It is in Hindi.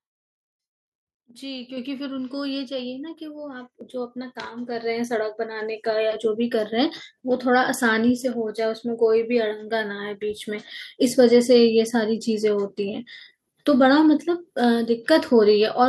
जी क्योंकि फिर उनको ये चाहिए ना कि वो आप जो अपना काम कर रहे हैं सड़क बनाने का या जो भी कर रहे हैं वो थोड़ा आसानी से हो जाए उसमें कोई भी अड़ंगा ना आए बीच में इस वजह से ये सारी चीजें होती हैं तो बड़ा मतलब अ, दिक्कत हो रही है और